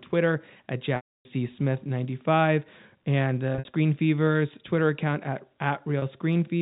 Twitter at Jackson C Smith 95 and the Screen Fever's Twitter account at, at Real Screen